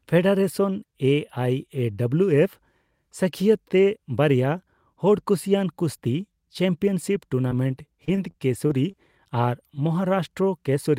federation (ᱮᱹᱟᱭᱹᱮᱹᱰᱩᱵᱞᱤᱭᱩᱹᱮᱯ) ᱥᱟᱹᱠᱷᱤᱭᱟᱹᱛ ᱛᱮ ᱵᱟᱨᱭᱟ ᱦᱚᱲᱠᱩᱥᱤᱭᱟᱱ ᱠᱩᱥᱛᱤ ᱪᱮᱢᱯᱤᱭᱚᱱᱥᱤᱯ ᱴᱩᱨᱱᱟᱢᱮᱱᱴ ᱦᱤᱱᱫ ᱠᱮᱥᱚᱨᱤ ᱟᱨ ᱢᱚᱦᱟᱨᱟᱥᱴᱨᱚ ᱠᱮᱥᱚᱨᱤ